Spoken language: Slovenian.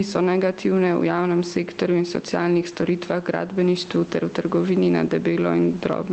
so negativne v javnem sektorju in socialnih storitvah, gradbeništvu ter v trgovini na debelo in drobno.